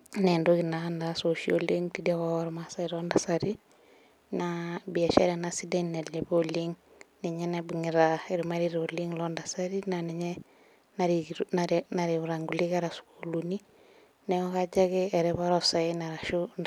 naa entoki naa naasa oshi oleng tosokoni too ntasati. naa biashara ena nailepa oleng. ninye naibungita ilmareita loo ntasati. naa ninye nareuta nkulie kera sukuulini. neeku. kajo ake eripata oosaen arashu